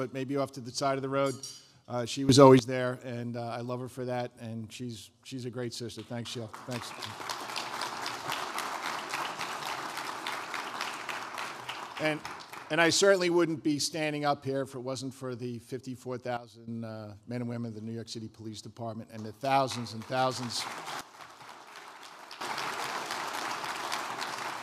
but maybe off to the side of the road, uh, she was always there, and uh, I love her for that. And she's she's a great sister. Thanks, Sheila. Thanks. And and I certainly wouldn't be standing up here if it wasn't for the 54,000 uh, men and women of the New York City Police Department and the thousands and thousands.